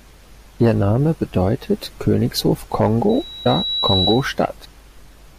Ihr Name bedeutet "Königshof Kongo" oder "Kongo-Stadt".